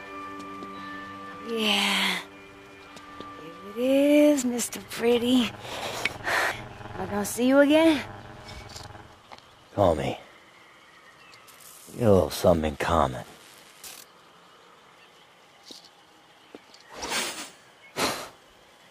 pretty. Am I gonna see you again? Call me. We got a little something in common.